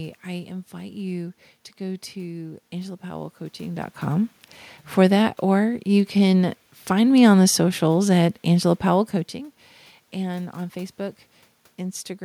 I invite you to go to angelapowellcoaching.com for that, or you can find me on the socials at Angela Powell Coaching and on Facebook,